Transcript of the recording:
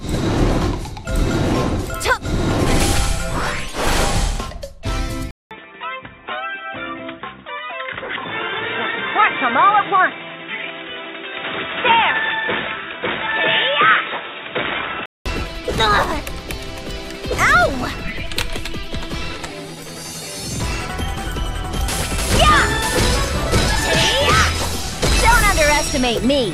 Smash them all at once! There! Don't underestimate me!